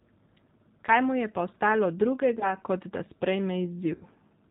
Kaj mu je pa ostalo drugega kot da sprejme izziv?